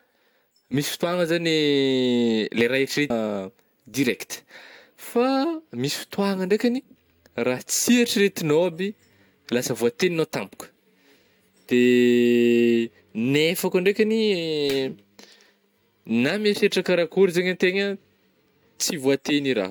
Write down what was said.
misy fotoagna zany le raha eritreretin'tegna direct fa misy fotoagna ndraika raha tsy eritreritinao aby lasa voateninao tampoka de nefa koa ndraikany na mieritreritra karakory zegny an-tegna tsy voategny raha